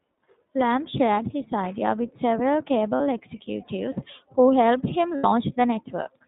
Lamb shared his idea with several cable executives, who helped him launch the network.